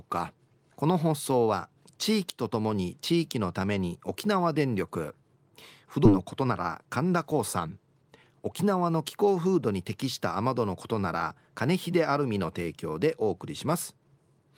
うかこの放送は地域とともに地域のために沖縄電力不のことなら神田興産沖縄の気候風土に適した雨戸のことなら金秀アルミの提供でお送りします、